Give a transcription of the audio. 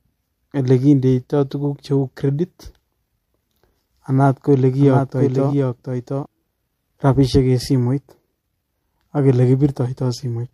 ole kindoitoi tugun cheu creditv anaat ole kiyoktoito rapisiek eng simoit ak ole kipirtoito simoit.